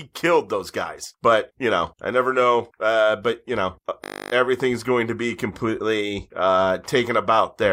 he killed those guys, but you know, I never know. Uh, but you know, everything's going to be completely uh, taken about there.